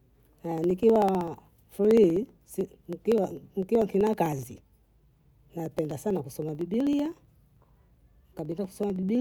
Aya nikiwa frii, si nkiwa sina kazi, napenda sana kusoma bibilia, kabila kusoma bibilia